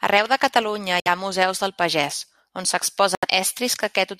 Arreu de Catalunya hi ha museus del pagès, on s'exposen estris que aquest